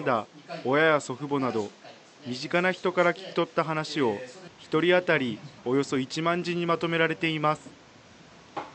んだ親や祖父母など身近な人から聞き取った話を1人当たりおよそ1万字にまとめられています